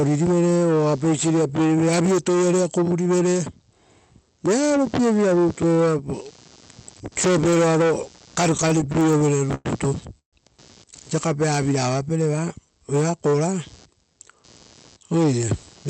oririvere o apeisi avie touia rera kuvurivere, vearopievira rutu, rera sioperoaro karikari rivere rutu, esa kapea vira orirovirovere era korato. Oire